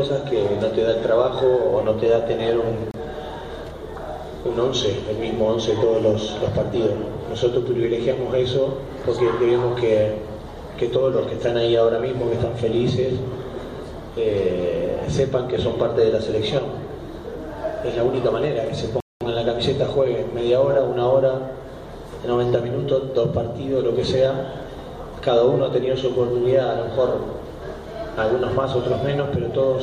cosas que no te da el trabajo o no te da tener un, un 11, el mismo 11 todos los, partidos. Nosotros privilegiamos eso porque queremos que, todos los que están ahí ahora mismo, que están felices, eh, sepan que son parte de la selección. Es la única manera que se pongan la camiseta, jueguen media hora, una hora, 90 minutos, dos partidos, lo que sea, cada uno ha tenido su oportunidad, a lo mejor algunos más, otros menos, pero todos